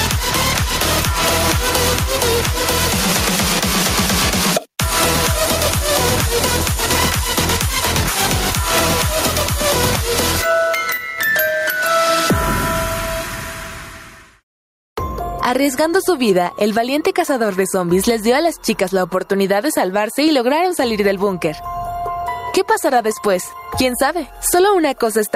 Arriesgando su vida, el valiente cazador de zombies les dio a las chicas la oportunidad de salvarse y lograron salir del búnker. ¿Qué pasará después? ¿Quién sabe? Solo una cosa está